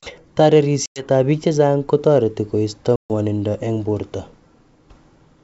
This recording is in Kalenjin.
Tarerisiet ab biik chechang kotareti koista ng'wanindo eng borto